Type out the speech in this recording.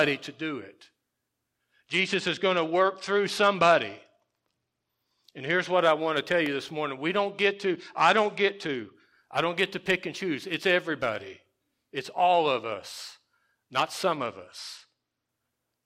to do it. Jesus is going to work through somebody. And here's what I want to tell you this morning. We don't get to, I don't get to, I don't get to pick and choose. It's everybody, it's all of us, not some of us.